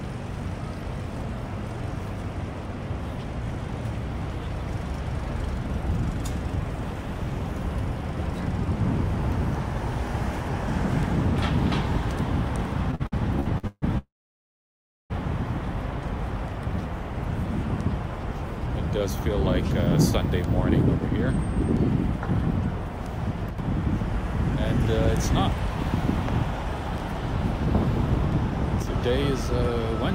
It does feel like a Sunday morning over here. And uh, it's not. Today is uh,